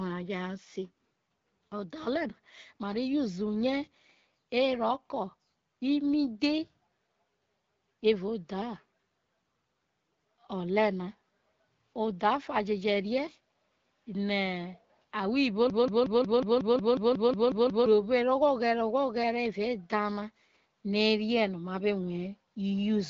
je se obo̱nana a bi se otha isoda ma re use rie ko imithe eva otha o̱le̱ na otha efa rie no ahwo iyibo ma be rie use